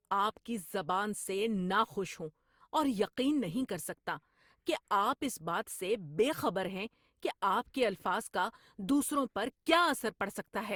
آپ کی زبان سے ناخوش ہوں اور یقین نہیں کر سکتا کہ آپ اس بات سے بے خبر ہیں کہ آپ کے الفاظ کا دوسروں پر کیا اثر پڑ سکتا ہے۔